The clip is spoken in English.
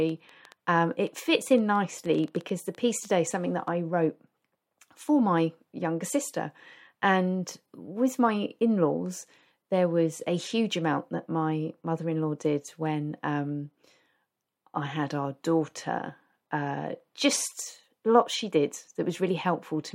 Um, it fits in nicely because the piece today is something that I wrote for my younger sister. And with my in laws, there was a huge amount that my mother in law did when um, I had our daughter. Uh, just lots she did that was really helpful to